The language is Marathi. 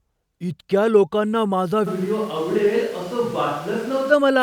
इतक्या लोकांना माझा व्हिडिओ आवडेल असं वाटलंच नव्हतं मला!